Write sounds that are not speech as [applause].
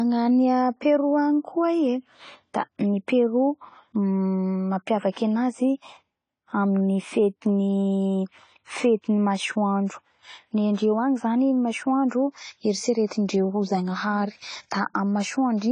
gna ny a Perou agny koa i e da ny Perou [hesitation] mapiavaky anazy i amin ny fetiny fetiny masoandro ny andreo agny zany ny masoandro eritseretindreo ho Zagnahary da aminy masoandro